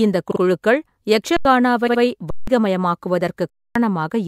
இந்தக் குழுக்கள் யக்ஷகானாவை வணிகமயமாக்குவதற்குக் காரணமாக